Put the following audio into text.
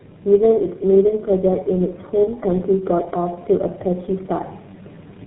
even its maiden project in its home country got off to a patchy start